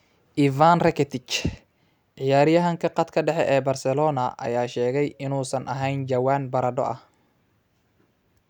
Ivan Rakitic: Ciyaaryahanka khadka dhexe ee Barcelona ayaa sheegay inuusan ahayn jawaan baradho ah